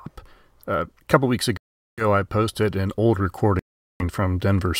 Uh, a couple weeks ago, I posted an old recording from Denver